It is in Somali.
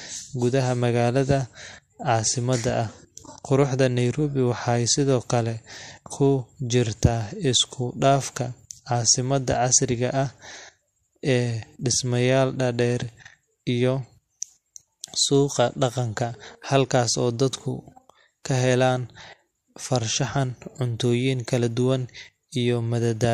gudaha magaalo caasimad ah. Quruxda Nairobi waxay sidoo kale ku jirtaa isku dhafka caasimadda casriga ah ee dhismayaal dhaadheer iyo suuqa dhaqanka, halkaas oo dadku ka helaan farshaxan, cuntooyin kala duwan, iyo madadaalo.